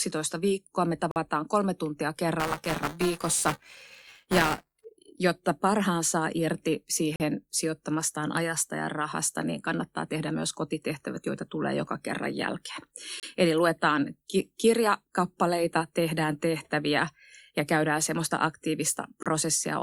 11 viikkoa. Me tavataan kolme tuntia kerralla kerran viikossa. Ja jotta parhaan saa irti siihen sijoittamastaan ajasta ja rahasta, niin kannattaa tehdä myös kotitehtävät, joita tulee joka kerran jälkeen. Eli luetaan ki- kirjakappaleita, tehdään tehtäviä ja käydään semmoista aktiivista prosessia